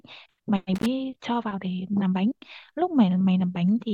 mày mới cho vào để làm bánh lúc mày mày làm bánh thì